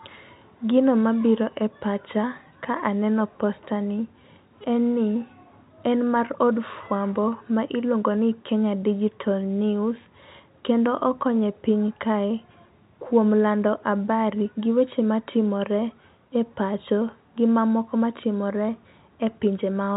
Gino mabiro e pacha ka aneno poster ni en ni en mar od fwambo ma iluongo ni kenya digital news. kendo okonye piny kae kuom lando habari gi weche matimore e pacho gi mamoko matimore e pinje